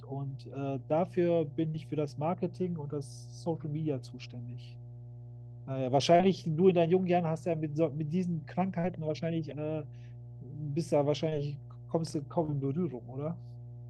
Und äh, dafür bin ich für das Marketing und das Social Media zuständig. Naja, wahrscheinlich, du in deinen jungen Jahren hast ja mit, so, mit diesen Krankheiten wahrscheinlich, äh, bist ja wahrscheinlich, kommst du kaum in Berührung, oder?